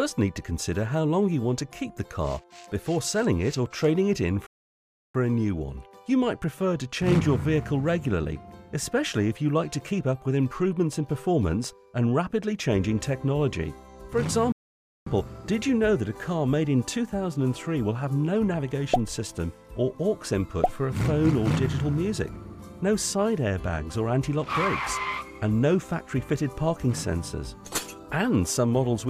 first need to consider how long you want to keep the car before selling it or trading it in for a new one. You might prefer to change your vehicle regularly, especially if you like to keep up with improvements in performance and rapidly changing technology. For example, did you know that a car made in 2003 will have no navigation system or AUX input for a phone or digital music? No side airbags or anti-lock brakes? And no factory-fitted parking sensors? And some models